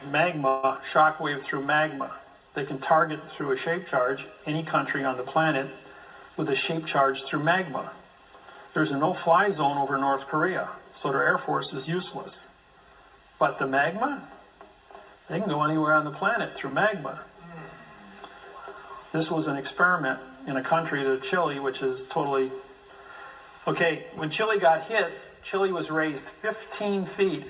magma, shockwave through magma. They can target through a shape charge any country on the planet with a shape charge through magma. There's a no-fly zone over North Korea, so their Air Force is useless. But the magma, they can go anywhere on the planet through magma. This was an experiment in a country, the Chile, which is totally... Okay, when Chile got hit, Chile was raised 15 feet